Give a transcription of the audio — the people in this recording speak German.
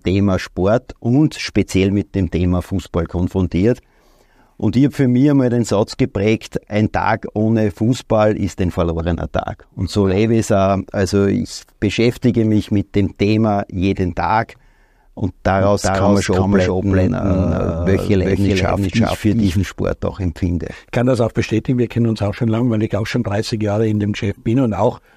Thema Sport und speziell mit dem Thema Fußball konfrontiert. Und ich habe für mich einmal den Satz geprägt, ein Tag ohne Fußball ist ein verlorener Tag. Und so lebe ich es auch. Also ich beschäftige mich mit dem Thema jeden Tag und daraus kann man schon ableiten, äh, welche Leidenschaft ich für diesen Sport auch empfinde. Ich kann das auch bestätigen, wir kennen uns auch schon lange, weil ich auch schon 30 Jahre in dem Geschäft bin und auch